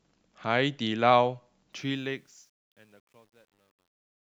Hai Di Lao Three Legs and The Closet Lover